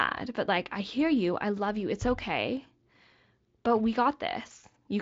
that, but like, I hear you. I love you. It's okay. But we got this. You